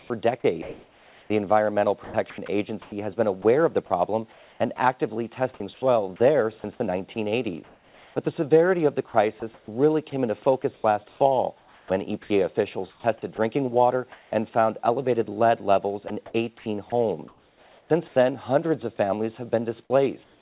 for decades. The Environmental Protection Agency has been aware of the problem and actively testing soil there since the 1980s. But the severity of the crisis really came into focus last fall when EPA officials tested drinking water and found elevated lead levels in 18 homes. Since then, hundreds of families have been displaced.